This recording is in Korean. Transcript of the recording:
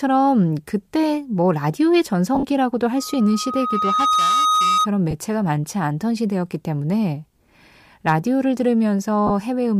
것처럼 그때 뭐 라디오의 전성기라고도 할 수 있는 시대이기도 하죠. 지금처럼 매체가 많지 않던 시대였기 때문에 라디오를 들으면서 해외